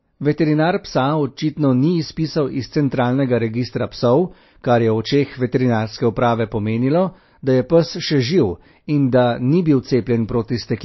Veterinar psa očitno ni izpisal iz centralnega registra psov, kar je v očeh veterinarske uprave pomenilo, da je pes še živ in da ni bil cepljen proti